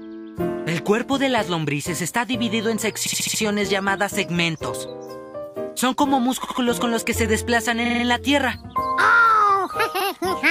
cuerpo de las lombrices está dividido en secciones llamadas segmentos. Son como músculos con los que se desplazan en la tierra.